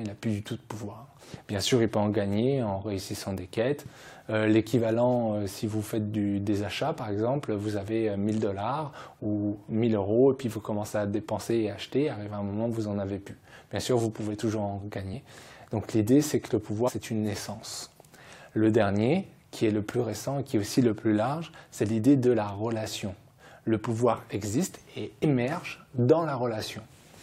il n'a plus du tout de pouvoir. Bien sûr, il peut en gagner en réussissant des quêtes. Euh, l'équivalent, euh, si vous faites des achats, par exemple, vous avez 1000 euh, dollars ou 1000 euros, et puis vous commencez à dépenser et acheter, arrive un moment où vous en avez plus. Bien sûr, vous pouvez toujours en gagner. Donc l'idée, c'est que le pouvoir, c'est une naissance. Le dernier, qui est le plus récent et qui est aussi le plus large, c'est l'idée de la relation le pouvoir existe et émerge dans la relation.